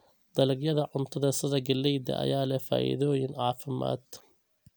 Dalagyada cuntada sida galleyda ayaa leh faa'iidooyin caafimaad.